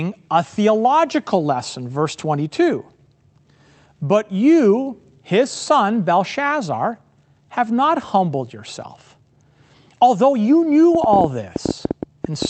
a theological lesson, verse 22. But you, his son Belshazzar, have not humbled yourself. Although you knew all this, instead,